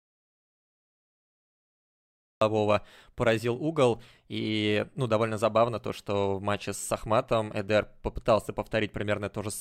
углового поразил угол. И, ну, довольно забавно то, что в матче с Сахматом Эдер попытался повторить примерно то же